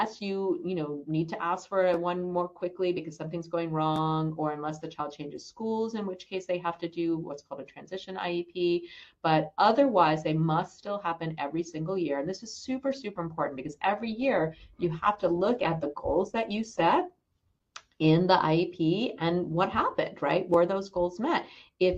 you you know need to ask for one more quickly because something's going wrong or unless the child changes schools in which case they have to do what's called a transition iep but otherwise they must still happen every single year and this is super super important because every year you have to look at the goals that you set in the IEP and what happened, right? Were those goals met? If